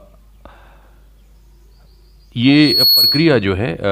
ये प्रक्रिया जो है